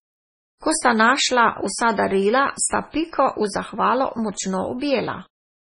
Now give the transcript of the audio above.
Ko sta našla vsa darila, sta Piko v zahvalo močno objela.